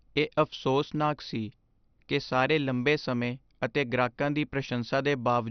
ਇਹ ਅਫ਼ਸੋਸਨਾਕ ਸੀ ਕਿ ਸਾਰੇ ਲੰਬੇ ਸਮੇਂ ਅਤੇ ਗ੍ਰਾਹਕਾਂ ਦੀ ਪ੍ਰਸ਼ੰਸਾ ਦੇ ਬਾਵਜੂਦ,